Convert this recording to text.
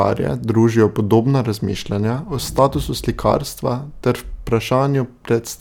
družijo podobna razmišljanja o statusu slikarstva ter vprašanju